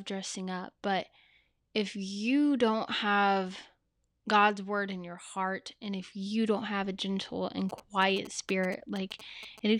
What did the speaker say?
dressing up. But if you don't have God's word in your heart. And if you don't have a gentle and quiet spirit, like it